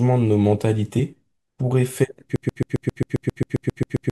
de nos mentalités pourrait faire